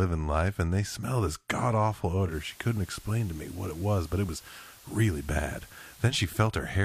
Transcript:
living life, and they smell this god awful odor. She couldn't explain to me what it was, but it was really bad. Then she felt her hair